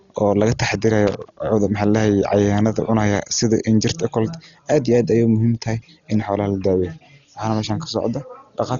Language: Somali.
ayaa lagu darsadaa